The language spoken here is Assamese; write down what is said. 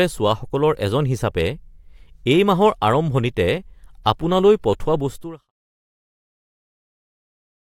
চোৱাসকলৰ এজন হিচাপে এই মাহৰ আৰম্ভণিতে আপোনালৈ পঠোৱা বস্তুৰ সালসলনি কৰা দামসমূহ আপুনি